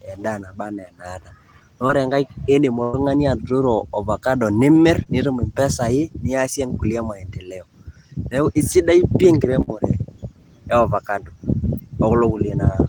endaa naba naa enaata. Ore enkae indim oltung'ani atuturo ovakado nimir nitum mpisai niasie nkulie maendeleo. Neeku sidai pii enkiremore e ovakado o kulo kulie naa